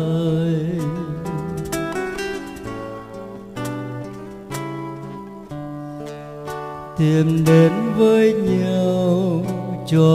vời tìm đến với nhau cho